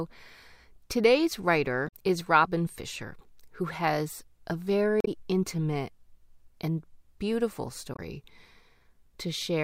Today's writer is Robin Fisher, who has a very intimate and beautiful story to share